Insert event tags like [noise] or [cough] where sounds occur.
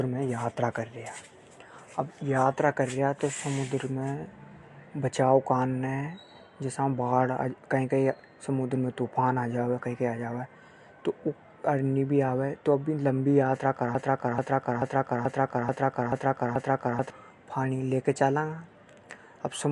में यात्रा कर्या। [hesitation] लंबी यात्रा करबा पानी लेके चालांगा।